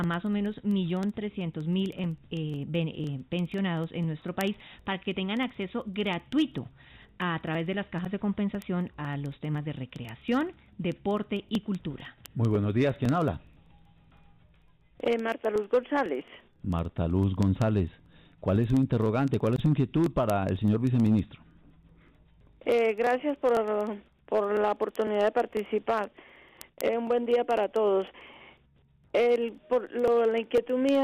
más o menos 1.300.000 em, eh, eh, pensionados en nuestro país para que tengan acceso gratuito a través de las cajas de compensación a los temas de recreación, deporte y cultura. Muy buenos días, ¿quién habla? Eh, Marta Luz González. Marta Luz González. ¿Cuál es su interrogante? ¿Cuál es su inquietud para el señor viceministro? Eh, gracias por, por, la oportunidad de participar. Eh, un buen día para todos. El, por, lo, la inquietud mía